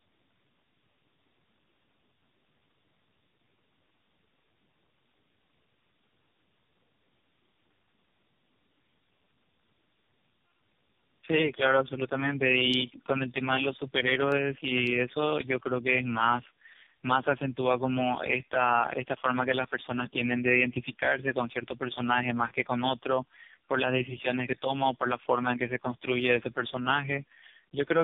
Sí, claro, absolutamente. Y con el tema de los superhéroes y eso, yo creo que es más, más acentúa como esta, esta forma que las personas tienen de identificarse con cierto personaje más que con otro, por las decisiones que toma o por la forma en que se construye ese personaje. Yo creo